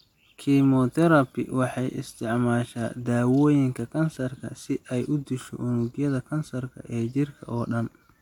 Chemotherapy waxay isticmaashaa daawooyinka kansarka si ay u disho unugyada kansarka ee jirka oo dhan.